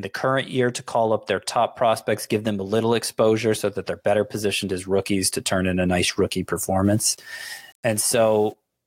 the current year to call up their top prospects, give them a little exposure so that they're better positioned as rookies to turn in a nice rookie performance. And so